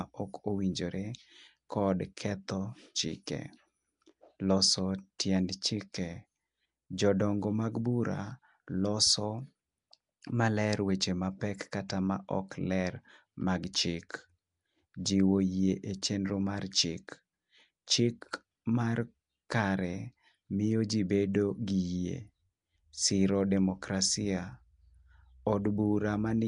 mowinjore kod ketho chike. Loso tiend chike: jodongo mag bura loso maler weche mapek kata ma ok ler mag chik. Jiwo yie e chenro mar chik: chik mar kare miyo jii bedo gi yie siro demokrasia od bura manigi